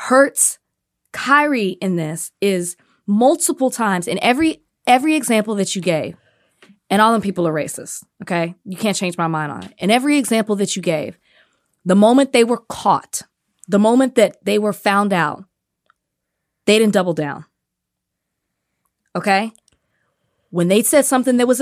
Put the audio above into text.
hurts Kyrie in this is multiple times in every every example that you gave, and all them people are racist. Okay, you can't change my mind on it. In every example that you gave, the moment they were caught, the moment that they were found out, they didn't double down. Okay, when they said something that was